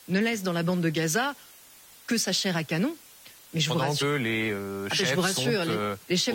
ne laisse dans la bande de Gaza que sa chair à canon, mais je vous les euh, ah, chefs, rassure, sont, les, euh, chefs